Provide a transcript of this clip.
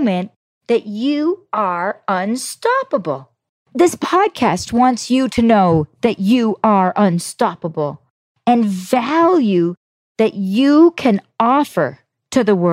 moment, that you are unstoppable. This podcast wants you to know that you are unstoppable and value that you can offer to the